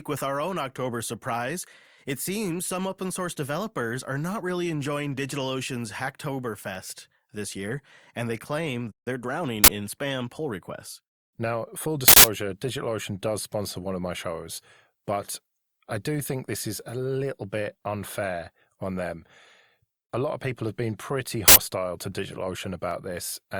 with our own October surprise. It seems some open source developers are not really enjoying DigitalOcean's Hacktoberfest this year, and they claim they're drowning in spam pull requests. Now, full disclosure, DigitalOcean does sponsor one of my shows, but I do think this is a little bit unfair on them. A lot of people have been pretty hostile to DigitalOcean about this.